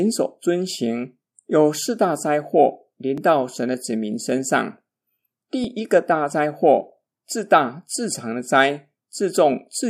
守遵行，有四大灾祸临到神的子民身上。第一个大灾祸，自大自长的灾。治重治